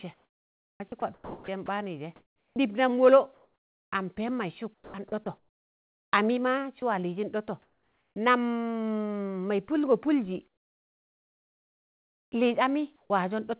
mọ jị kwad pọ kụsẹịm ḅaanụi jẹ, ɗịp nam wọlọ am pẹẹm mọị sụkkọ, an ɗọtọ, amị ma sị wa lịzịn n'dọtọ, nam mọị pụlgọ, pụljị, lịz amị wa ya jọn ɗọtọ